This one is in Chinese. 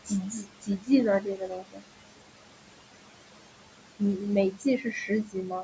几季几季呢？这个东西，嗯，每季是十集吗？